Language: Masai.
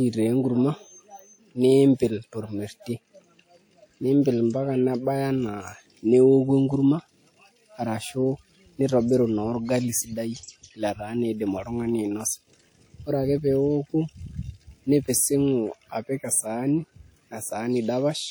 taa enkurma niimpil tormesie, niimpil ometaba enaa neoku enkurma arashu nitobiru naa orgali sidai letaa naa iidim oltung'ani ainasa, ore ake pee eoku nipising'u apik esaani dapash